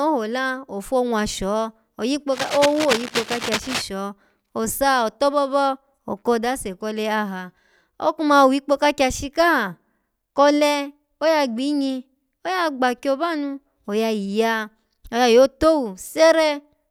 hola ofonwo sho, oyikpo ka owu oyikpo kakyashi sho, osa otobobo oko dase kole aha okuma wikpo kakyashi kaha kole, oya gbinyi, oya gbakyo banu, oya yi ya oya yo towu sere,